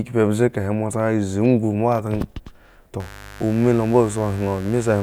kikpi mbze kahe moa sa si ukhu mbo tani toh o me lo mbo sa hwin bmi sa hwin